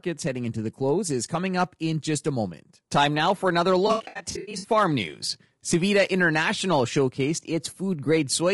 markets heading into the close is coming up in just a moment. Time now for another look at today's farm news. Sevita International showcased its food grade